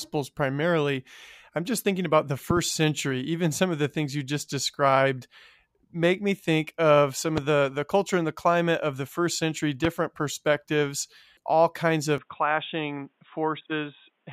gospels primarily. I'm just thinking about the first century, even some of the things you just described make me think of some of the the culture and the climate of the first century, different perspectives, all kinds of clashing forces